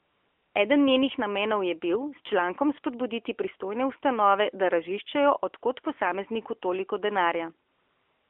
Eden njenih namenov je bil, s člankom spodbuditi pristojne ustanove, da raziščejo od kod posamezniku toliko denarja.